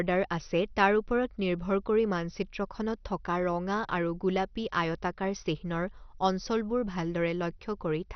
order আছে তাৰ ওপৰত নিৰ্ভৰ কৰি মানচিত্ৰখনত থকা ৰঙা আৰু গোলাপী আয়তাকাৰ চিহ্নৰ অঞ্চলবোৰ ভালদৰে লক্ষ্য কৰি